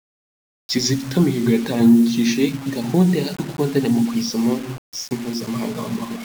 Kizito Mihigo yatangaje gahunda Yadukundane mu kwizihiza umunsi mpuzamahanga w’amahoro